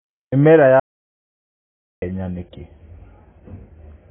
Mĩmera ihenya nĩkĩ.